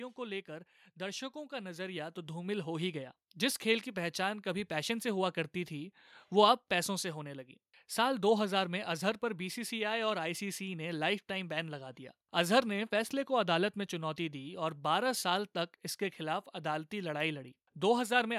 को लेकर दर्शकों का नजरिया तो धूमिल हो ही गया जिस खेल की पहचान कभी पैशन से हुआ करती थी वो अब पैसों से होने लगी साल 2000 में अजहर पर बीसीसीआई और आईसीसी ने लाइफ टाइम बैन लगा दिया अजहर ने फैसले को अदालत में चुनौती दी और 12 साल तक इसके खिलाफ अदालती लड़ाई लड़ी 2000 में